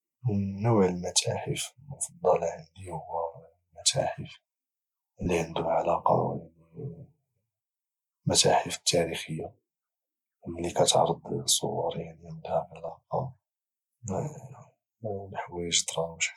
نوع المتاحف المفضله عندي هو المتاحف اللي عندها علاقه يعني المتاحف التاريخيه اللي كاتعرض صور يعني عندها علاقه الحوايج طراو شحال